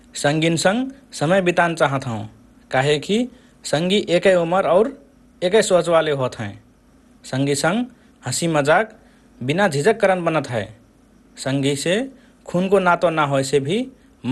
संगीन्संग समय बितान चाहत हओं । काहेकी संगी एकए उमर और एकए सोचवाले होत हएँ । संगीसंग हसि मजाक बिना झिझक करन बनत हए । संगीसे खुनको नातो ना होएसे भि